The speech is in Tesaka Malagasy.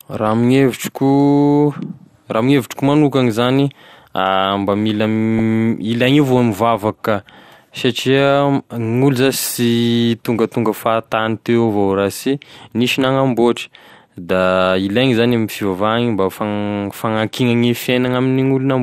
Raha amign'evitriko raha amign'vitriko magnokany zany mba mila, ilaigny avao mivavaky ka satria gn'olo za sy tongatonga fahatany teo avao raha sy nisy nagnamboatry da ilaigny zany m- fivavahany, mba ho fa- ho fagnakina gne fiaignany amin'igny olo-